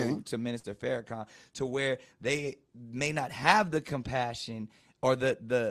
to, to Minister Farrakhan, to where they may not have the compassion or the the